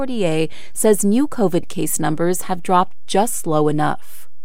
Fortier says new COVID case numbers have dropped just low enough.